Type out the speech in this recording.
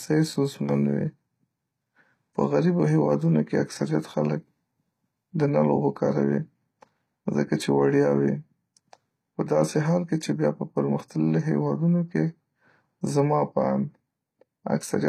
ستونزمند وي په غریبو هیوادونو کې اکثریت خلک دنل اوبه کاروي ځکه چې وړیا وي په داسی حال کې چې بیا په پرمخ تللي هیوادنو کې زما په آند اکثریت